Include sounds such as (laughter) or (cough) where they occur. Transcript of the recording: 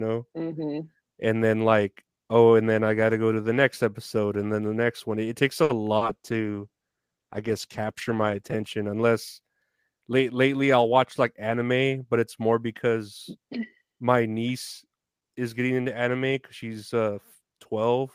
know? Mm-hmm. And then like, oh, and then I got to go to the next episode and then the next one. It, it, takes a lot to, I guess, capture my attention unless late, lately I'll watch like anime, but it's more because (clears throat) my niece is getting into anime because she's uh, 12